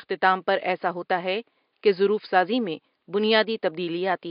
اختتام پر ایسا ہوتا ہے کہ ضروف سازی میں بنیادی تبدیلی آتی